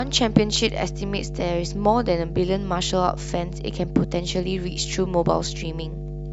Championship estimates there is more than a billion martial art fans it can potentially reach through mobile streaming